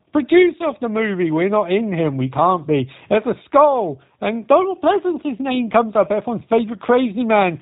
producer of the movie. We're not in him. We can't be. There's a skull. And Donald Pleasence's name comes up. Everyone's favourite crazy man.